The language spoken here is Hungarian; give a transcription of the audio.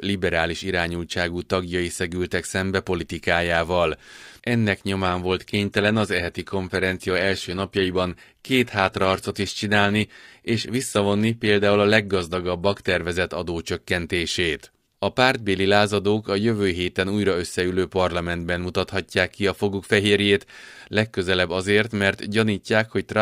liberális irányultságú tagjai szegültek szembe politikájával. Ennek nyomán volt kénytelen az eheti konferencia első napjaiban két hátraarcot is csinálni, és visszavonni például a leggazdagabbak tervezett adócsökkentését. A pártbéli lázadók a jövő héten újra összeülő parlamentben mutathatják ki a foguk fehérjét, legközelebb azért, mert gyanítják, hogy